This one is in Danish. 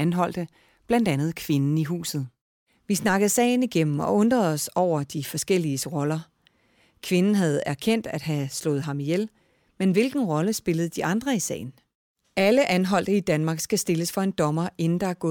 anholdte, blandt andet kvinden i huset. Vi snakkede sagen igennem og undrede os over de forskellige roller. Kvinden havde erkendt at have slået ham ihjel, men hvilken rolle spillede de andre i sagen? Alle anholdte i Danmark skal stilles for en dommer, inden der er gået